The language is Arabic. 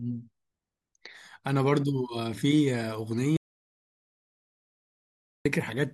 مم. انا برضو آه، في آه، اغنيه بفتكر حاجات